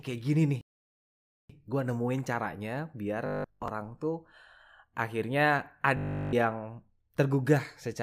kayak gini nih gue nemuin caranya biar orang tuh akhirnya ada yang tergugah secara